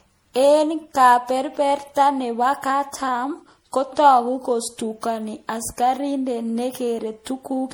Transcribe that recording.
Eng kebeberta nebo katam, kotogu kostugani askarindet ne gere tuguk